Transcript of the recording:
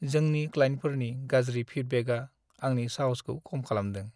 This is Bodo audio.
जोंनि क्लाइन्टफोरनि गाज्रि फिडबेकआ आंनि साहसखौ खम खालामदों।